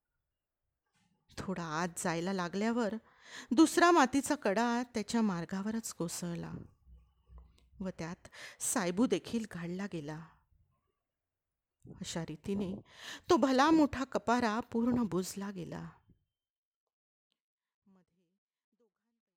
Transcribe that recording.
थोडा आत जायला लागल्यावर दुसरा मातीचा कडा त्याच्या मार्गावरच कोसळला व त्यात सायबू देखील गाडला गेला अशा रीतीने तो भला मोठा कपारा पूर्ण बुजला गेला मध्ये दोघांपैकी